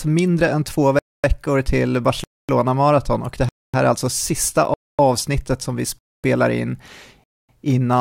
mindre än två veckor till Barcelona Marathon och det här är alltså sista avsnittet som vi spelar in innan